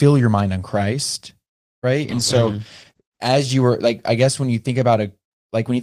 your mind on Christ, right? Okay. And so, mm-hmm. as you were like, I guess when you think about a like when you